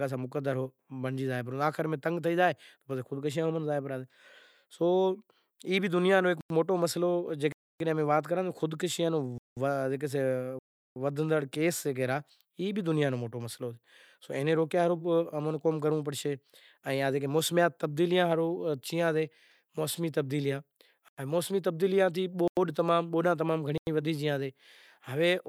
بس مقدر بنڑجی زائے پرہو تو آخر میں تنگ تھے زائے تو شودکشیاں کن زائیں پرہا۔ ای بھی دنیا نو ہیک موٹو مسئلو جے وات کراں تو ودھندڑ کیس جیکے ریا ای بھی دنیا نو موٹو مسئلو سے ای بھی روکیا ہاروں اماں نیں کائیں کرنڑو پڑشے ائیں موسمی تبدیلیاں روں بھی ہیک مسئلو سے۔